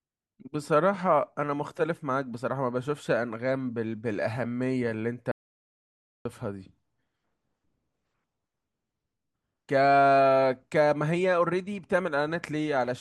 بصراحة أنا مختلف معاك بصراحة ما بشوفش أنغام بال... بالأهمية اللي أنت بتوصفها دي ك... كما هي اوريدي بتعمل إعلانات ليه